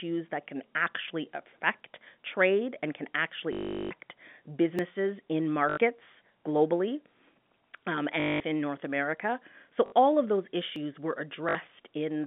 issues that can actually affect trade and can actually affect businesses in markets globally um, and within North America. So, all of those issues were addressed in